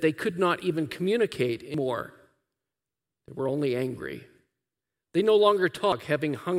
they could not even communicate anymore were only angry. They no longer talk, having hung